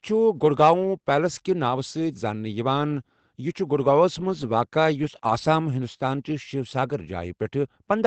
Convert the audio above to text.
چھُ Garhgaon palace کہِ ناوٕ سۭتۍ زاننہٕ یِوان، چھُ گڑھگاؤس مَنٛز واقعہٕ یُس آسام، ہندوستان چہِ شیوساگر جایہ پٮ۪ٹھ پنَداہَ